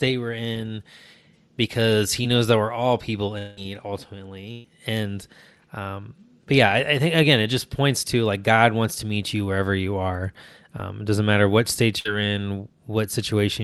state we're in, because he knows that we're all people need ultimately and um, but yeah, I, I, think again, it just points to like God wants to meet you wherever you are. Um, it doesn't matter what state you're in, what situation